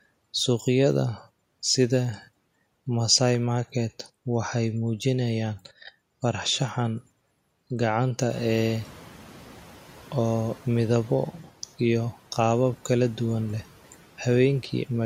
suuqyada sida massai market waxeey mujinaayan farshaxan gacanta oo midabo iyo qaabab kala duban leh, habeenki